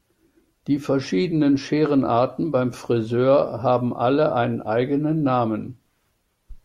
Die verschiedenen Scherenarten beim Frisör haben alle einen eigenen Namen.